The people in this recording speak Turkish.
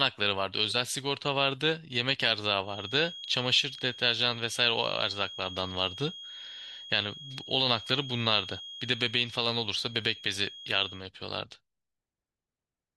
hakları vardı. Özel sigorta vardı. Yemek erzağı vardı. Çamaşır, deterjan vesaire o erzaklardan vardı. Yani bu- olanakları bunlardı. Bir de bebeğin falan olursa bebek bezi yardım yapıyorlardı.